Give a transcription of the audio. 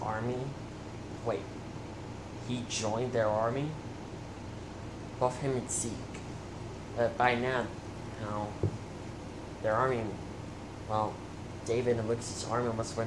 army? Wait, he joined their army? Both him and Zeke. But uh, by now, you know, their army, well, David and Lucas' army must went